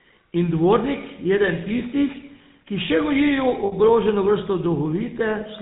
In Dvornik je eden tistih, ki še gojijo ogroženo vrsto duhovite